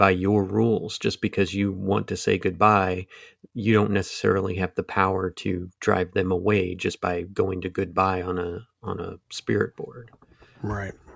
by your rules just because you want to say goodbye you don't necessarily have the power to drive them away just by going to goodbye on a on a spirit board right